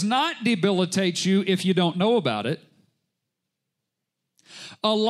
not debilitate you if you don't know about it. A